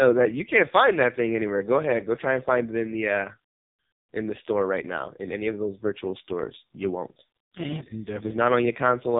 know that you can't find that thing anywhere. Go ahead, go try and find it in the uh in the store right now, in any of those virtual stores. You won't. Definitely. Eh. If it's not on your console